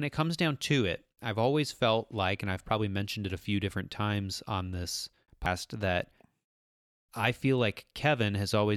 it comes down to it, I've always felt like and I've probably mentioned it a few different times on this podcast that I feel like Kevin has always